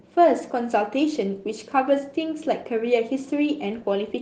first consultation which covers things like career history and